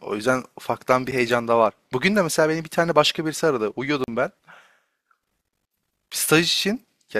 o yüzden ufaktan bir heyecan da var. Bugün de mesela beni bir tane başka birisi aradı uyuyordum ben. Staj için